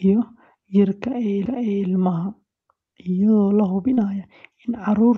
iyo jirka ee ilmaha, iyadoo la hubinayo in caruurtu